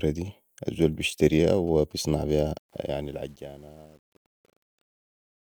دي الزول بشتريها وبصنع بيها وبصنع بيها يعني العجانات